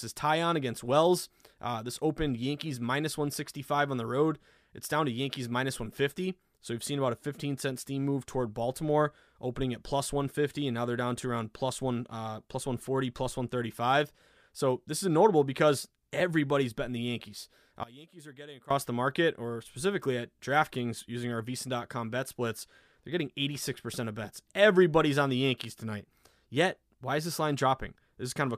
is Taillon against Wells. Uh, this opened Yankees minus 165 on the road. It's down to Yankees minus 150. So we've seen about a 15 cent steam move toward Baltimore, opening at plus 150, and now they're down to around plus one, uh, plus 140, plus 135. So this is notable because everybody's betting the Yankees. Uh, Yankees are getting across the market, or specifically at DraftKings using our VSiN.com bet splits. They're getting 86% of bets. Everybody's on the Yankees tonight. Yet, why is this line dropping? This is kind of a